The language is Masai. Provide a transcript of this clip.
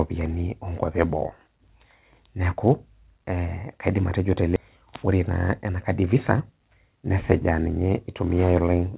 oropiyani onkwapi eboo neaku, kaidim atejo teleleki ore naa enakadi e visa nesuj aa ninye itumiai